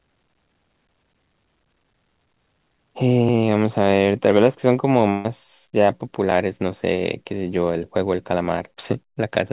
Eh, vamos a ver, tal vez las que son como más ya populares, no sé, qué sé yo, el juego del calamar, la casa